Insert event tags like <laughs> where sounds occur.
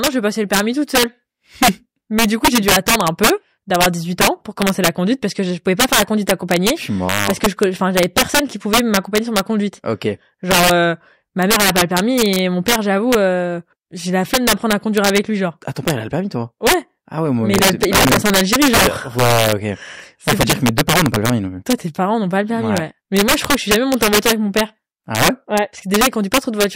je vais passer le permis toute seule. <laughs> mais du coup j'ai dû attendre un peu d'avoir 18 ans pour commencer la conduite parce que je, pouvais pas faire la conduite accompagnée. Je suis Parce que enfin, j'avais personne qui pouvait m'accompagner sur ma conduite. Ok. Genre, euh, ma mère, elle a pas le permis et mon père, j'avoue, euh, j'ai la flemme d'apprendre à conduire avec lui, genre. Ah, ton père, il a le permis, toi? Ouais. Ah ouais, moi, mais, il a, ah, passé en Algérie, genre. Ouais, ok. <laughs> faut dire que mes deux parents n'ont pas le permis. Non. Toi, tes parents n'ont pas le permis, ouais. Mais moi, je crois que je suis jamais montée en voiture avec mon père. Ah ouais Ouais, parce que déjà, il conduit pas trop de voitures,